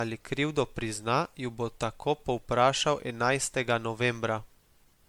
Ali krivdo prizna, ju bo tako povprašal enajstega novembra.